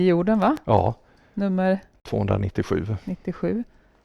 i jorden, va? Ja. Nummer? 297. 97.